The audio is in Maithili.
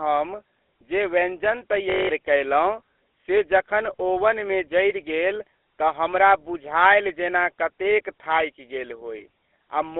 हम जे व्यञ्जन तैयार कयलहुँ से जखन ओवनमे जरि गेल तँ हमरा बुझायल जेना कतेक थाकि गेल होइ आ